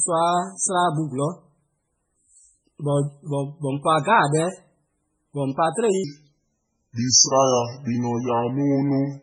nyor-a 'slaa 'zorn :on pa deh 'jeh-', pa 'tiei:-' eh 'slan-dih en :ne :noan 'noan,